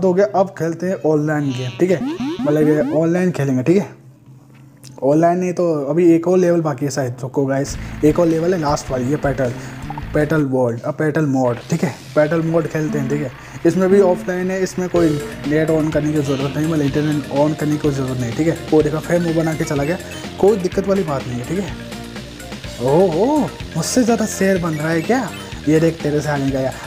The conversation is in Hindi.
तो हो गया अब खेलते हैं ऑनलाइन गेम ठीक है मतलब ऑनलाइन खेलेंगे ठीक है ऑनलाइन नहीं तो अभी एक और लेवल बाकी है शायद रुको गाइस एक और लेवल है लास्ट वाली ये पेटल पेटल वर्ल्ड अब पेटल मोड ठीक है पेटल मोड खेलते हैं ठीक है इसमें भी ऑफलाइन है इसमें कोई नेट ऑन करने की ज़रूरत नहीं मतलब इंटरनेट ऑन करने की ज़रूरत नहीं ठीक है वो देखा फिर वो बना के चला गया कोई दिक्कत वाली बात नहीं है ठीक है ओह ओह मुझसे ज़्यादा शेर बन रहा है क्या ये देख तेरे से हारने गया